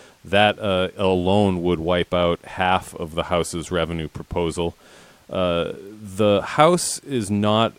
That uh, alone would wipe out half of the House's revenue proposal. Uh, the House is not